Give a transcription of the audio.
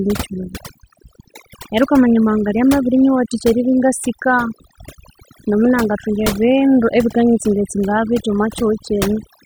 ekiwene. Erikwama nyamuhanga lhyamabinyiwathikya eribya iningasika nomunangathunga ebindu ebikanyitsingatsingaya